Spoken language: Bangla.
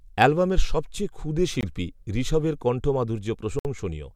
অ্যালবামের সবচেয়ে ক্ষুদে শিল্পী, ঋষভের কন্ঠ মাধুর্য প্রশংসনীয়